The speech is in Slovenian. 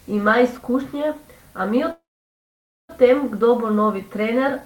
ima izkušnje, a mi tem, kdo bo novi trener,